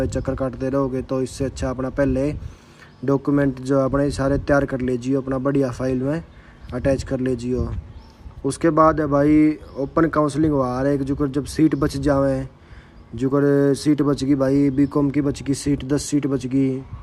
चक्कर काटते रहोगे तो इससे अच्छा अपना पहले डॉक्यूमेंट जो अपने सारे तैयार कर लीजिए अपना बढ़िया फाइल में अटैच कर लीजिए उसके बाद है भाई ओपन काउंसलिंग हुआ रहा है जोकर जब सीट बच जाएँ जुकर सीट बच गई भाई बी कॉम की बच गई सीट दस सीट बच गई